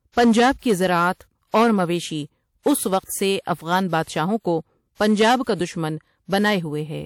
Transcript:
پنجاب کی زراعت اور مویشی اس وقت سے افغان بادشاہوں کو پنجاب کا دشمن بنائے ہوئے ہیں ۔